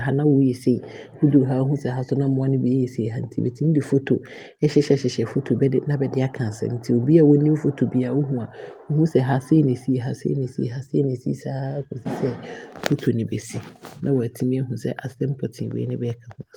ha na wooyɛ sei, woduru ha a, ɛha nso na mmoa no bɛɛyɛ sei, nti bɛtumi de foto ɛhyehyɛ hyehyɛ foto bi mu de, na bɛde aaka asɛm. Biaa ɔnim foto biaa ɔhu a, ɔhu sɛ ha sei na ɛsiieɛ, ha sei na ɛsiieɛ, ha sei na ɛsiieɛ, saa kɔsi sɛ foto no bɛsi na waatumi aahu sɛ asɛm pɔtee wei ne ɛbɛka ho